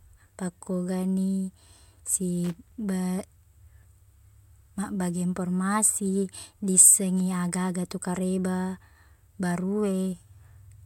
pakkogani siba- mabbagi informasi, diisseng i aga-aga tu kareba baru e,